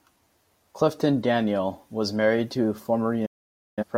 Clifton Daniel was married to former United